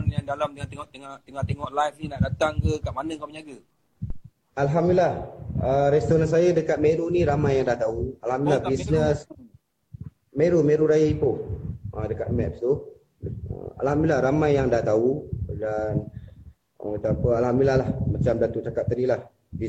yang dalam tengah tengok tengah tengah tengok live ni nak datang ke kat mana kau menjaga? Alhamdulillah. Uh, restoran saya dekat Meru ni ramai yang dah tahu. Alhamdulillah oh, bisnes Meru Meru Raya Ipoh. Uh, dekat Maps tu. Uh, alhamdulillah ramai yang dah tahu dan orang kata apa alhamdulillah lah macam Datuk cakap tadi lah.